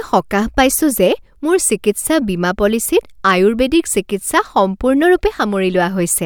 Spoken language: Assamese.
সকাহ পাইছোঁ যে মোৰ চিকিৎসা বীমা পলিচীত আয়ুৰ্বেদিক চিকিৎসা সম্পূৰ্ণৰূপে সামৰি লোৱা হৈছে